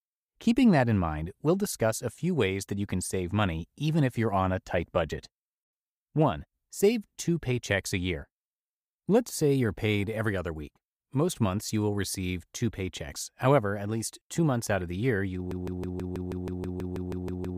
Keeping that in mind, we'll discuss a few ways that you can save money even if you're on a tight budget. 1. Save two paychecks a year. Let's say you're paid every other week. Most months you will receive two paychecks. However, at least two months out of the year you will